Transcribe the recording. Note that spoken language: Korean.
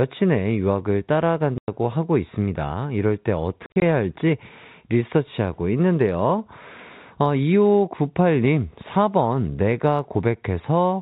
여친의 유학을 따라간다고 하고 있습니다. 이럴 때 어떻게 해야 할지 리서치하고 있는데요. 어, 2598님, 4번, 내가 고백해서